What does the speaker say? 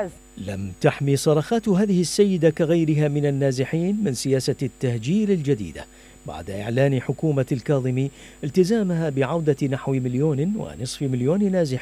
لم تحمي صرخات هذه السيدة كغيرها من النازحين من سياسة التهجير الجديدة بعد إعلان حكومة الكاظمي التزامها بعودة نحو مليون ونصف مليون نازح